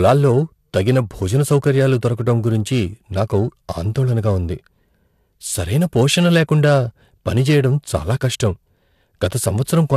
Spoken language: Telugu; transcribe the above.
పొలాల్లో తగిన భోజన సౌకర్యాలు దొరకడం గురించి నాకు ఆందోళనగా ఉంది. సరైన పోషణ లేకుండా పనిచేయడం చాలా కష్టం, గత సంవత్సరం